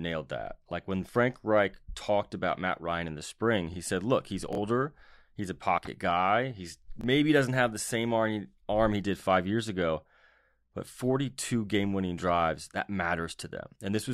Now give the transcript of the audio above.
nailed that. Like when Frank Reich talked about Matt Ryan in the spring, he said, "Look, he's older. He's a pocket guy. He's maybe doesn't have the same arm arm he did 5 years ago, but 42 game-winning drives, that matters to them." And this was